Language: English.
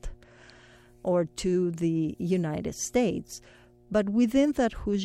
or to the United States. But within that Hoosier